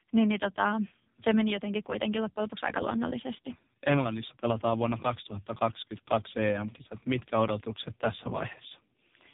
niin, niin tota, se meni jotenkin kuitenkin loppujen lopuksi aika luonnollisesti. Englannissa pelataan vuonna 2022 EM-kisat. Mitkä odotukset tässä vaiheessa?